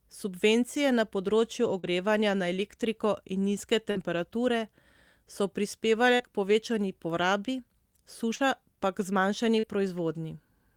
Subvencije na področju ogrevanja na elektriko in nizke temperature so prispevale k povečani porabi, suša pa k zmanjšani proizvodnji.